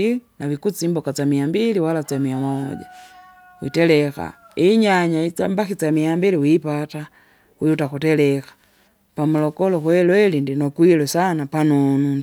navikusi imboka syamia mbili wala syamia moja. Utereka, inyanya isya mbaka isyamia mbili wipata, wiruta kutereka, pamrogoro kwelweri ndinokwirwe sana panonu